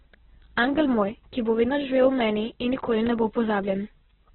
Angel moj, ki bo vedno živel v meni in nikoli ne bo pozabljen.